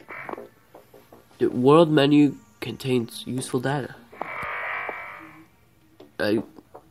The world menu contains useful data. I,